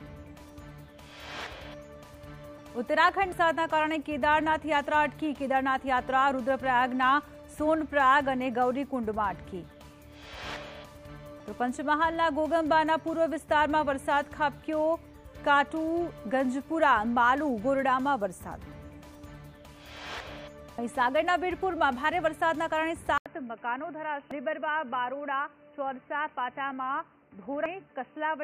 ઉત્તરાખંડમાં વરસાદના કારણે કેદારનાથ યાત્રા અટકી કેદારનાથ યાત્રા રુદ્રપ્રયાગના સોનપ્રયાગ અને ગૌરીકુંડમાં અટકી તો પંચમહાલના ગોગંબાના પૂર્વ વિસ્તારમાં વરસાદ ખાબક્યો કાટુ ગંજપુરા માલુ ગોરડામાં વરસાદ મહીસાગરના વીરપુરમાં ભારે વરસાદના કારણે સાત મકાનો ધરાશાયી લીબરવા બારોડા ચોરસા પાટામાં ઢોરાવાડા અને કસલાવટી